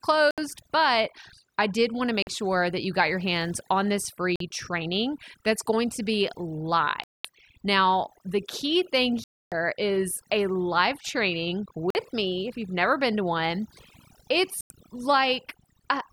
closed, but I did want to make sure that you got your hands on this free training that's going to be live. Now, the key thing here is a live training with me if you've never been to one. It's like I,